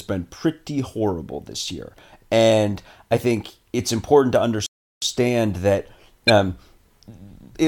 been pretty horrible this year. And I think it's important to understand that. Um, it,